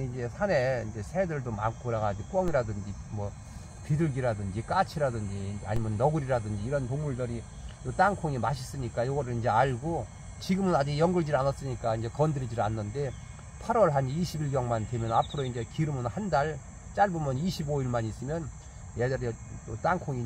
이제 산에 이제 새들도 많고 그래가지고 꿩이라든지 뭐 비둘기라든지 까치라든지 아니면 너구리라든지 이런 동물들이 요 땅콩이 맛있으니까 요거를 이제 알고 지금은 아직 연골질 않았으니까 이제 건드리질 않는데 8월 한 20일경만 되면 앞으로 이제 기름은 한 달 짧으면 25일만 있으면 얘들이 땅콩이